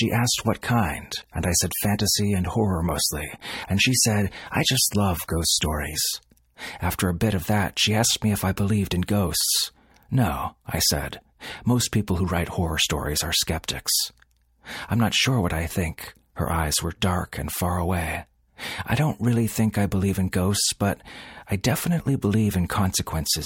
she asked what kind, and I said fantasy and horror mostly, and she said, I just love ghost stories. After a bit of that, she asked me if I believed in ghosts. No, I said. Most people who write horror stories are skeptics. I'm not sure what I think. Her eyes were dark and far away. I don't really think I believe in ghosts, but I definitely believe in consequences.